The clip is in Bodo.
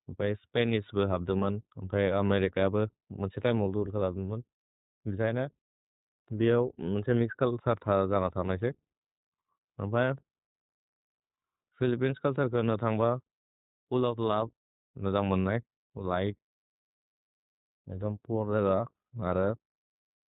अम्पे स्पनिश् बिहो हब्दमन्। अम्पे अमेरिच ब, मन्से तै मोल्दु उल् कलब्दमन्। देसय्न बिहो मन्से मिक्स् कल्सर् त जन थर्नसे। अम्पे फिलिपिनेस् कल्सर्नि त नथन्ग ब फुल्ल् ओफ् लोवे नतमन् नै, लिघ्त्। एतोन्ग् पूर् दग। अर